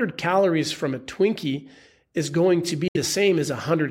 calories from a Twinkie is going to be the same as 100